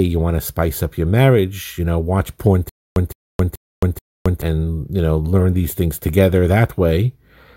you want to spice up your marriage, you know, watch porn and you know, learn these things together that way.